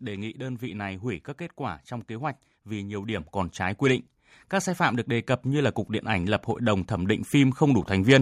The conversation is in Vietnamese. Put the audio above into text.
đề nghị đơn vị này hủy các kết quả trong kế hoạch vì nhiều điểm còn trái quy định. Các sai phạm được đề cập như là Cục Điện ảnh lập hội đồng thẩm định phim không đủ thành viên,